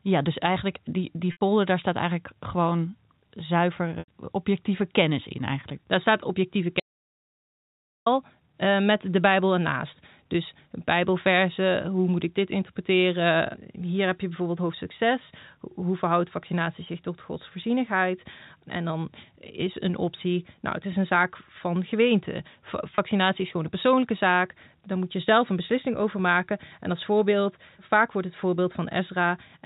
Ja, dus eigenlijk die, die folder, daar staat eigenlijk gewoon zuiver objectieve kennis in eigenlijk. Daar staat objectieve kennis wel eh, met de Bijbel ernaast. Dus bijbelversen, hoe moet ik dit interpreteren? Hier heb je bijvoorbeeld hoofdstuk 6. Hoe verhoudt vaccinatie zich tot Gods voorzienigheid? En dan is een optie, nou het is een zaak van gemeente. vaccinatie is gewoon een persoonlijke zaak. Daar moet je zelf een beslissing over maken. En als voorbeeld, vaak wordt het voorbeeld van Ezra